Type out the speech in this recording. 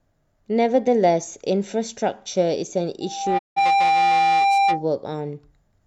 nevertheless infrastructure is an issue the government needs to work on